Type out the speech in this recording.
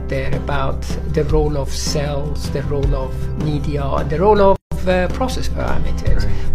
there about the role of cells, the role of media, and the role of uh, process parameters. Right.